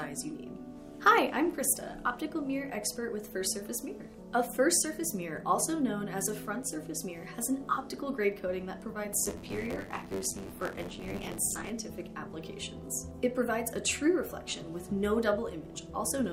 size you need. Hi, I'm Krista, optical mirror expert with First Surface Mirror. A first surface mirror, also known as a front surface mirror, has an optical grade coating that provides superior accuracy for engineering and scientific applications. It provides a true reflection with no double image, also known